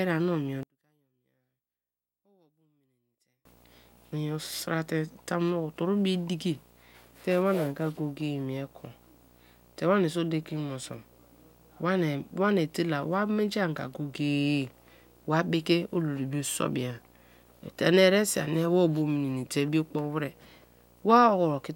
ani omie bai ye; o du kai omie-a, o bu minini te inyo sra te tamuno itoru be diki te wana-anga go-go-e mie kon te wani so le kri moso wani-etela, wa menji anga go-go-e wa bike olu lu bio so bia ani eresi ani wa obu minini te bio kpo wer; wa ori-okite